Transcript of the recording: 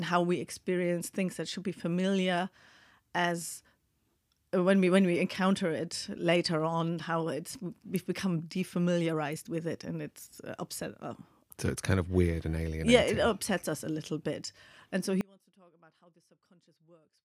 how we experience things that should be familiar as when we when we encounter it later on, how it's we've become defamiliarized with it, and it's uh, upset. Uh, so it's kind of weird and alien. Yeah, it upsets us a little bit, and so he